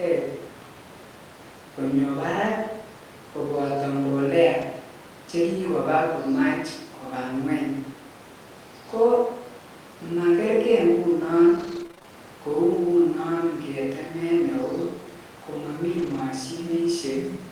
konyo barak koboto mbolea chekikomach komach koba ngweny, ko makerke ngunon kou ngunon ngetemen eut komomi mosinisiek